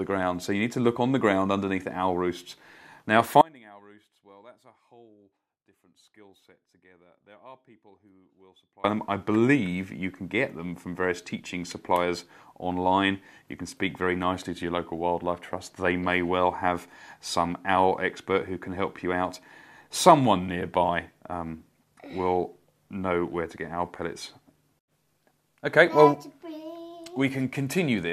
ground. So you need to look on the ground underneath the owl roosts now, finding them. I believe you can get them from various teaching suppliers online. You can speak very nicely to your local wildlife trust. They may well have some owl expert who can help you out. Someone nearby um, will know where to get owl pellets. Okay, well, we can continue